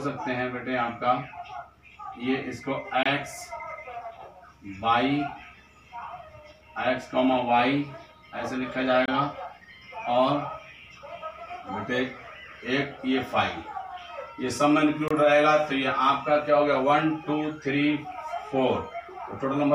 सकते हैं बेटे आपका ये इसको x by x comma y ऐसे लिखा जाएगा और बेटे एक ये फाइव ये सब में इंक्लूड रहेगा तो ये आपका क्या हो गया वन टू थ्री फोर तो टोटल नंबर